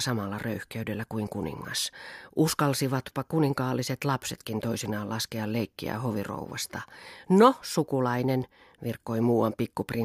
samalla röyhkeydellä kuin kuningas. Uskalsivatpa kuninkaalliset lapsetkin toisinaan laskea leikkiä hovirouvasta. No, sukulainen, virkkoi muuan pikkuprinssi,